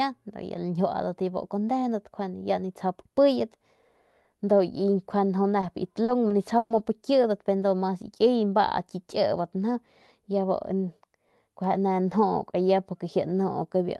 ya lañjiuadat bu kuaju ndejenat y ya ip tsjau piyat laidat talung nduk kakijidat mas kiyat y mas kidat jut kueje ne